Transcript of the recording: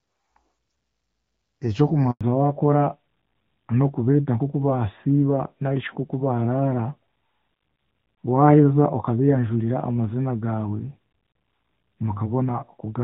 ekyokumanza waakora, n'okubeeta nk'oku baasiiba nari shi nk'oku baaraara, waaheza okabeeyanjurira amaziina gaawe, mukabona